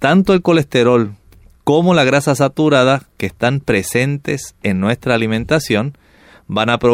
Tanto el colesterol como la grasa saturada que están presentes en nuestra alimentación van a